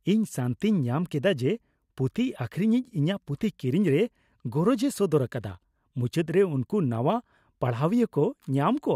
ᱤᱧ ᱥᱟᱹᱱᱛᱤᱧ ᱧᱟᱢ ᱠᱮᱫᱟ ᱡᱮ ᱯᱩᱛᱷᱤ ᱟᱠᱷᱨᱤᱧᱤᱡ ᱤᱧᱟᱹᱜ ᱯᱩᱛᱷᱤ ᱠᱤᱨᱤᱧ ᱨᱮ ᱜᱚᱨᱚᱡᱽ ᱮ ᱥᱚᱫᱚᱨ ᱟᱠᱟᱫᱟ ᱾ ᱢᱩᱪᱟᱹᱫ ᱨᱮ ᱩᱱᱠᱩ ᱱᱟᱣᱟ ᱯᱟᱲᱦᱟᱣᱤᱭᱟᱹ ᱠᱚ ᱧᱟᱢ ᱠᱚᱣᱟ